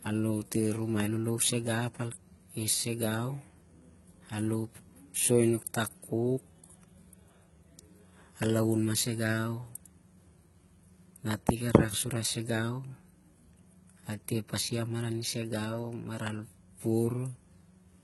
al lou ti runai lolou sai gau, al lou soi nuk a kuk al laun mahsai gau ap na tik el rak sur iau al teh pasi ap maranisai gau ap marau el wur.